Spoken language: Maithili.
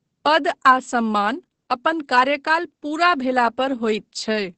पद आ सम्मान अपन कार्यकाल पूरा भेला पर होइत छै।